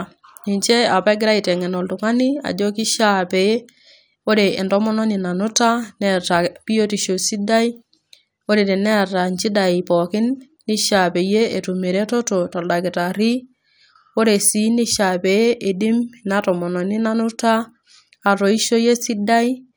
,ninche apa egirae aitengen oltungani ajo kishaa pe ore intomononi nanuta neeta biotisho sidai . Ore teneeta nchidai pookin nishaa peingoru ereteto toldakitari. Ore sii nishaa pidim ina tomononi nanuta atoishoyu esidai